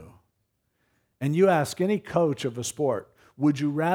And you ask any coach of a sport, would you rather